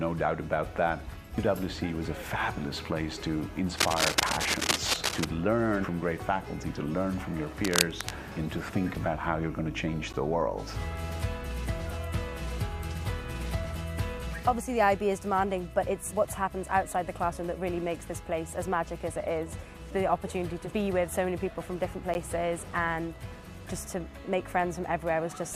no doubt about that. UWC was a fabulous place to inspire passions, to learn from great faculty, to learn from your peers, and to think about how you're going to change the world. Obviously the IB is demanding, but it's what happens outside the classroom that really makes this place as magic as it is. The opportunity to be with so many people from different places and just to make friends from everywhere was just